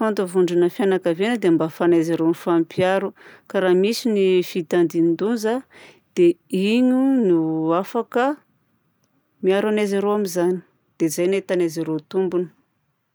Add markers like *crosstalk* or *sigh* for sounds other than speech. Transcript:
vondrona fianakaviana dia ahafahan'izy ireo mifampiaro ka raha misy ny fitandinin-doza dia igny no *hesitation* afaka miaro an'izy ireo amin'izany. Dia izay no ahitan'izy reo tombony.